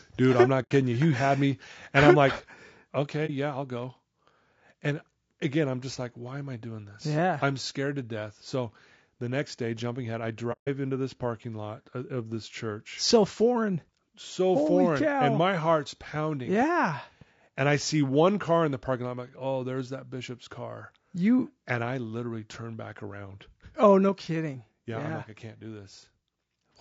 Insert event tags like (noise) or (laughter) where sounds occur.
dude. I'm not kidding you. You had me, and I'm like, (laughs) "Okay, yeah, I'll go." And again, I'm just like, "Why am I doing this?" Yeah, I'm scared to death. So, the next day, jumping head, I drive into this parking lot of, of this church. So foreign, so Holy foreign, cow. and my heart's pounding. Yeah, and I see one car in the parking lot. I'm like, oh, there's that bishop's car. You and I literally turn back around. Oh, no kidding. Yeah, yeah. I'm like, I can't do this.